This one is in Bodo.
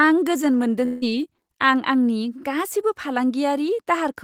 आं गोजोन मोनदों दि आं आंनि गासिबो फालांगियारि दाहारखौ